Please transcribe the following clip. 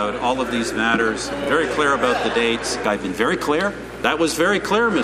about all of these matters, very clear about the dates. I've been very clear. That was very clear,